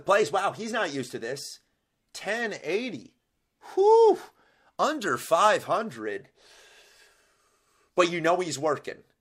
place. Wow, he's not used to this. 1080. Whew. Under 500. But you know he's working.